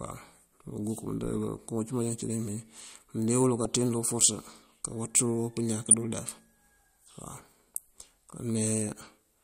waw. Uguk umënţ ngënko ngëcumal kancí ţí bameeţu mëndee wul kanţeendu uforësa uwátësu pëñáak dí ulef waw. Me,